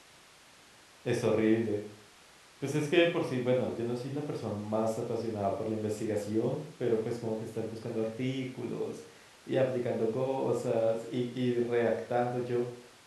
Es horrible. Pues es que de por sí, bueno, yo no soy la persona más apasionada por la investigación, pero pues como que estar buscando artículos y aplicando cosas y, y redactando yo.